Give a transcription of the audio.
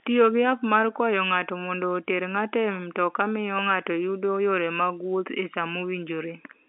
Tiyo gi app mar kwayo ng'ato mondo oter ng'ato e mtoka miyo ng'ato yudo yore mag wuoth e sa mowinjore.